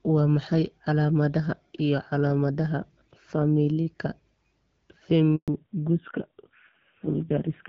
Waa maxay calaamadaha iyo calaamadaha Familialka pemphiguska vulgariska?